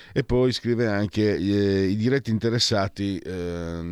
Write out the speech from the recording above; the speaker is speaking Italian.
e poi scrive anche eh, i diretti interessati eh, non